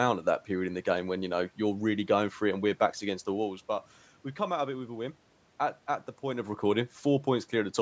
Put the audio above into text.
amount at that period in the game when you know you're really going for it and we're backs against the walls. But we've come out of it with a win at, at the point of recording, four points clear at the top